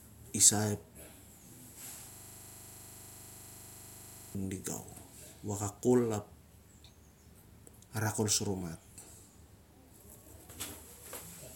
Isah ap tuntun lik gau. Ap wakak khol ap arak khol sur a mat